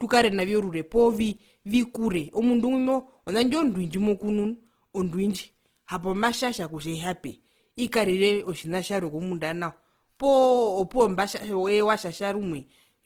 tukare navyo orure poovii vikure omundu ngwi mo ona ndji ondwi ndjimokunu nu ondwi ndji hapo matjatja kutja ihape ikarire otjina tjarwe kombunda yanao poo opuwo mbatja eye watjatja rumwe